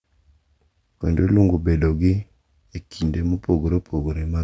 Kendo iluongo bedogi e kinde mopogore opogore mag